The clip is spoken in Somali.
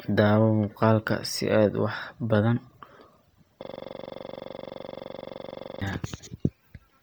(Daawo muuqaalka si aad wax badan kelyaha.